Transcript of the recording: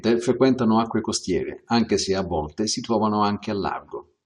frequentano acque costiere anche se a volte si trovano anche al largo.